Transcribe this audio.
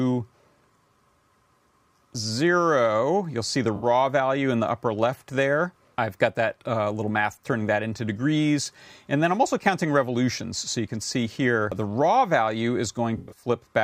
zero, you'll see the raw value in the upper left there. I've got that uh, little math turning that into degrees. And then I'm also counting revolutions. So you can see here the raw value is going to flip